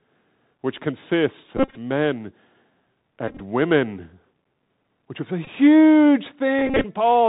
which consists of men and women, which was a huge thing in Paul's